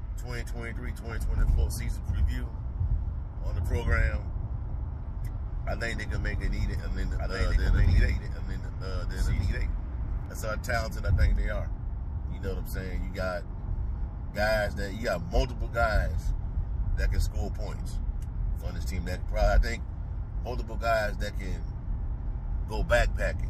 2023-2024 season preview on the program. I think they can make an elite, uh, an elite eight this season. That's how talented I think they are. You know what I'm saying? You got guys that you got multiple guys that can score points on this team. That probably I think multiple guys that can go backpacking.